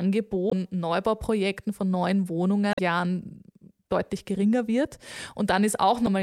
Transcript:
Angebot von Neubauprojekten, von neuen Wohnungen Jahren deutlich geringer wird. Und dann ist auch noch einmal